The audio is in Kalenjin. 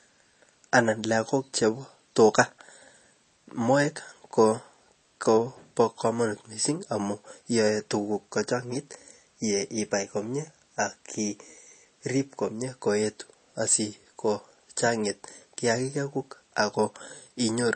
anan lakok chebo tuga , moek koba kamanut missing yae tuguk ko chang'it yeie akibai komie iribe komie koet asiko chang'it kiagik kuuk ak inyoru